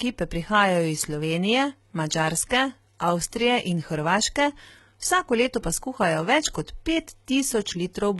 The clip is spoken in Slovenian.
ekipe prihajajo iz Slovenije, Madžarske, Avstrije in Hrvaške, vsako leto pa skuhajo več kot pet tisoč litrov